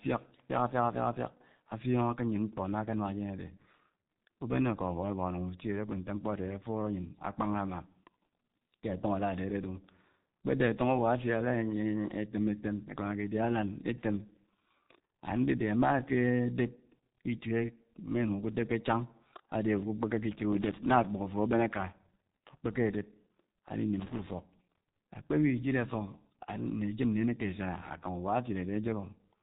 áfiák àfiák áfiák áfiák áfiòngò kè áyén mkpò nà ákè nám ányè ádè ubènnè uká ufók ibòk ánuk ábutiè dè ákud ntè mkpò ádè áfuud àyén ákpángá ámá kè átòng ádá dé ádèdè o. Kpèdè átòng uwáfid álá ènyènè nyè ètèmè tèm ékámákè idià álán ètèm ándèdè ámá kè dèp itighe mè nu budèp kè chánwu ádè ábu kpèkè k'itighe udèp nà ákpògò àfò bèn áká kpèkè ádèp ádi min kè ufòk ákpèbi jèd áffòng nè ájèm nè ánèkè ásáná ákámá uwáfid ádè ájèd o